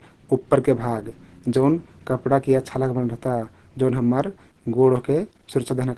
उप्परके भाग जउन कपडक या छालक बनल रहता जउन हम्मर गोड ओहके सुरक्षा देहना